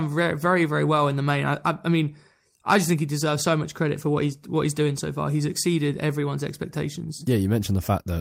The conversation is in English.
done very, very well in the main. I, I, I mean, I just think he deserves so much credit for what he's what he's doing so far. He's exceeded everyone's expectations. Yeah, you mentioned the fact that